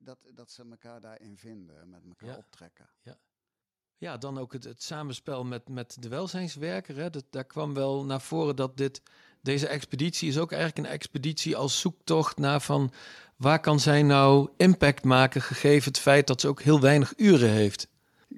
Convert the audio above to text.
dat, dat ze elkaar daarin vinden, met elkaar optrekken. Ja. ja, dan ook het, het samenspel met, met de welzijnswerker. Dat, daar kwam wel naar voren dat dit, deze expeditie is ook eigenlijk een expeditie als zoektocht naar van... Waar kan zij nou impact maken, gegeven het feit dat ze ook heel weinig uren heeft?